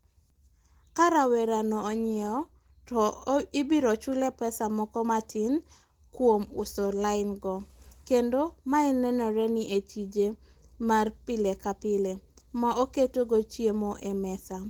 Ka rawera no onyiewo, to ibiro chule pesa moko matin kuom uso lain go. Kendo mae nenore ni e tije mar pile ka pile ma oketogo chiemo e mesa.